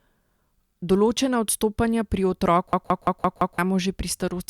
Določena odstopanja pri otroku prepoznamo že pri starosti